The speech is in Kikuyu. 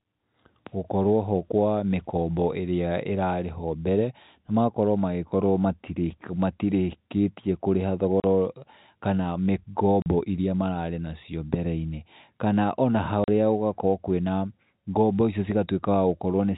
Gũkorwo ho kwa mĩkombo ĩrĩa ĩrarĩho mbere, magakorwo magĩkorwo matirĩkĩtie kũrĩha thogora kana ngombo iria mararĩ nacio mbere-inĩ. Kana ona haria gũgakorwo kwĩna ngombo icio cigatuĩka wa gũkorwo nĩ